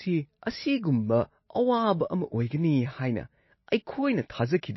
ꯑꯁꯤ ꯑꯁꯤꯒꯨꯝꯕ ꯑꯋꯥꯕ ꯑꯃ ꯑꯣꯏꯒꯅꯤ ꯍꯥꯏꯅ ꯑꯩꯈꯣꯏꯅ ꯊꯥꯖꯈꯤꯗꯦ!